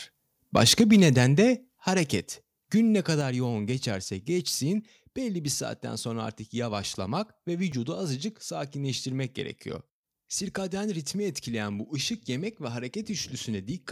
Başka bir neden de hareket. Gün ne kadar yoğun geçerse geçsin belli bir saatten sonra artık yavaşlamak ve vücudu azıcık sakinleştirmek gerekiyor. Sirkaden ritmi etkileyen bu ışık yemek ve hareket üçlüsüne dikkat